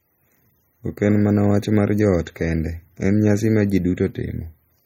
Ok en mana wach mar joot kende; en nyasi ma ji duto timo.